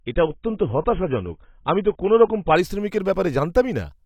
এটা অত্যন্ত হতাশাজনক। আমি তো কোনওরকম পারিশ্রমিকের ব্যাপারে জানতামই না।